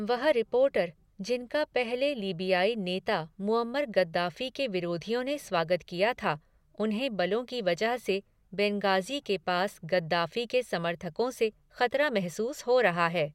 वह रिपोर्टर जिनका पहले लीबियाई नेता मुअम्मर गद्दाफ़ी के विरोधियों ने स्वागत किया था, उन्हें बलों की वजह से बेन्गाज़ी के पास गद्दाफ़ी के समर्थकों से खतरा महसूस हो रहा है।